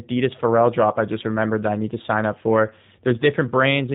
Adidas Pharrell drop I just remembered that I need to sign up for. There's different brands in